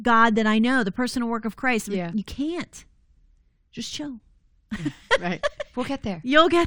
god that i know the personal work of christ yeah. you can't just chill right. We'll get there. You'll get